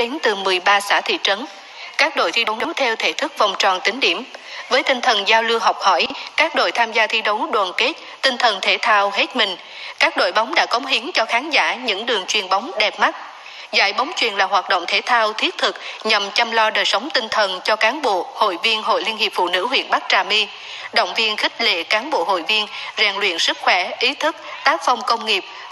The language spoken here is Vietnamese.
đến từ 13 xã thị trấn, các đội thi đấu theo thể thức vòng tròn tính điểm. Với tinh thần giao lưu học hỏi, các đội tham gia thi đấu đoàn kết, tinh thần thể thao hết mình. Các đội bóng đã cống hiến cho khán giả những đường truyền bóng đẹp mắt, Giải bóng truyền là hoạt động thể thao thiết thực nhằm chăm lo đời sống tinh thần cho cán bộ, hội viên Hội Liên hiệp Phụ nữ huyện Bắc Trà My, động viên khích lệ cán bộ hội viên rèn luyện sức khỏe, ý thức, tác phong công nghiệp,